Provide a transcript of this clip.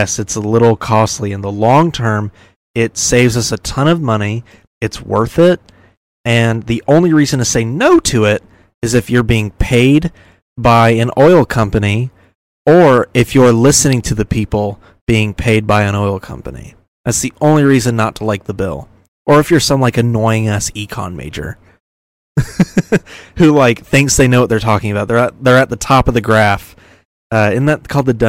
it's a little costly. In the long term, it saves us a ton of money. It's worth it. And the only reason to say no to it is if you're being paid by an oil company or if you're listening to the people being paid by an oil company. That's the only reason not to like the bill. Or if you're some like annoying ass econ major who like thinks they know what they're talking about. They're at, they're at the top of the graph. Uh, isn't that called the